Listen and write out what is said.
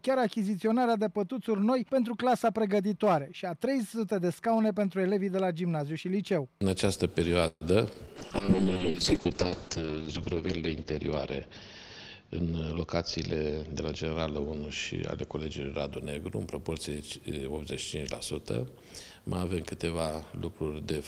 chiar achiziționarea de pătuțuri noi pentru clasa pregătitoare viitoare și a 300 de scaune pentru elevii de la gimnaziu și liceu. În această perioadă am executat uh, zugrăverile interioare în locațiile de la Generală 1 și ale Colegiului Radu Negru, în proporție de 85%. Uh, mai avem câteva lucruri de